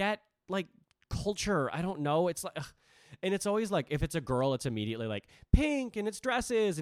get like culture. I don't know. It's like, ugh. and it's always like, if it's a girl, it's immediately like pink and it's dresses. And